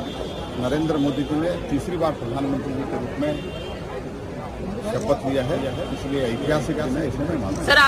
नरेंद्र मोदी जी ने तीसरी बार प्रधानमंत्री जी के रूप में शपथ लिया है इसलिए ऐतिहासिक दिन है इसे मैं मानता सर